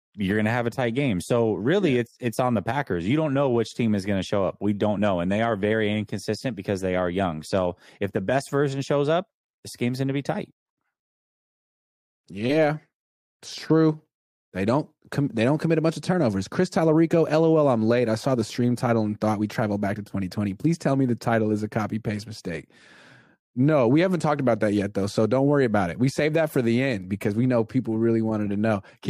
you're going to have a tight game. So really yeah. it's it's on the Packers. You don't know which team is going to show up. We don't know and they are very inconsistent because they are young. So if the best version shows up, this game's going to be tight. Yeah. It's true. They don't com- they don't commit a bunch of turnovers. Chris Talarico, LOL, I'm late. I saw the stream title and thought we traveled back to 2020. Please tell me the title is a copy paste mistake. No, we haven't talked about that yet though, so don't worry about it. We saved that for the end because we know people really wanted to know.